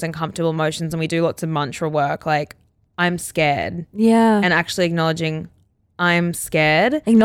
uncomfortable emotions and we do lots of mantra work like I'm scared. Yeah. And actually acknowledging I'm scared.